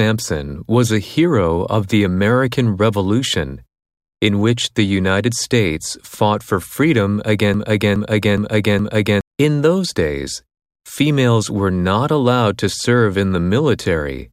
Sampson was a hero of the American Revolution, in which the United States fought for freedom against In those days, females were not allowed to serve in the military,